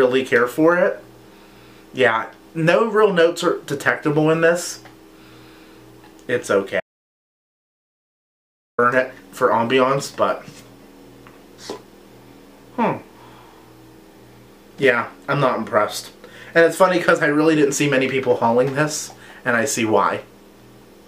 really care for it. Yeah, no real notes are detectable in this. It's okay. burn it for ambiance, but... Hmm. Yeah, I'm not impressed. And it's funny because I really didn't see many people hauling this and I see why.